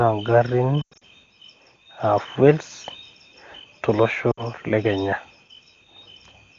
ongarrin aa fuels tolosho le kenya